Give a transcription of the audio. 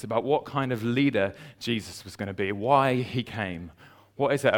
about what kind of leader Jesus was going to be, why he came, what is it